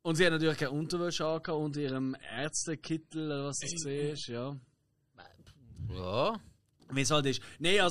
Und sie hat natürlich keine Unterwäsche angehabt und ihrem Ärztekittel oder was das äh, siehst, ja. Ja. Wie es halt ist. Nein,